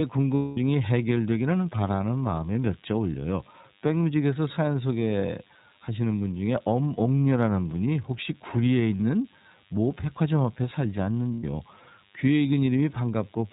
궁금증이 해결되기는 바라는 마음에 몇 자 올려요. 백뮤직에서 사연 소개 하시는 분 중에 엄옥녀라는 분이 혹시 구리에 있는 모 백화점 앞에 살지 않는지요. 귀에 익은 이름이 반갑고